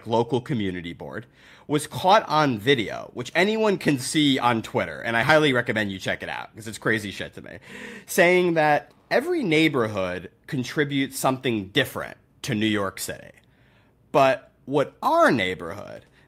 local community board was caught on video which anyone can see on twitter and i highly recommend you check it out because it's crazy shit to me saying that every neighborhood contributes something different to new york city but what our neighborhood